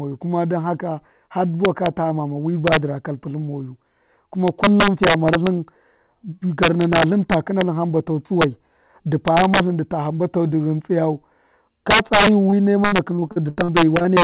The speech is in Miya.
moyo kuma dan haka har buwakata ghamama wi badṫ ra kalpṫ tlṫn moyu kuma kullum garna natlṫn ta kṫnatlṫn hamba tai tsṫwai dapa ghama tlṫn dṫ ta hamba tau dṫ ghantsayau ka tsa yu wṫ mema nakṫnu ka dṫ tambe wane